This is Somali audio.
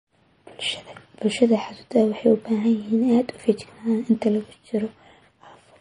Bulshada xuduuduhu waxay u baahan yihiin inay aad u feejiganaadaan inta lagu jiro aafo.